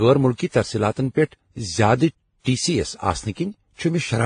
غٲر ملکی ترسیلاتن پیٹھ زیادٕ ٹی۔ سی۔ ایس آسنہٕ کِنہِ چُھ مے شرارت